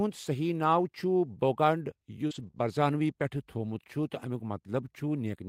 ہُنٛد صٔحیح ناو چھُ بونَکاڑ یُس برظانوییو٘ تھوٚومٗت چھٗ تہٕ اَمیُک مطلب چھُ نیک